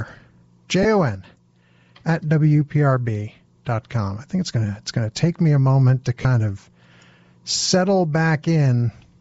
J O N at WPRB.com. I think it's going to it's going to take me a moment to kind of settle back in